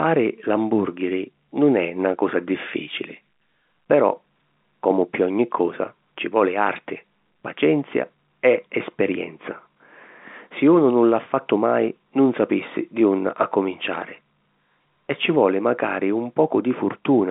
Fari l'ambùrghiri nun è na cosa diffìcili; però, comu pi ogni cosa, ci voli arti, pacenzia e esperienza; si unu nun nn'ha fattu mai, nun sapissi di unni accuminciari. E ci voli macari un pocu di furtuna